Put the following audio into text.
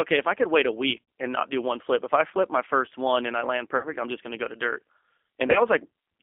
okay, if I could wait a week and not do one flip, if I flip my first one and I land perfect, I'm just going to go to dirt. And was like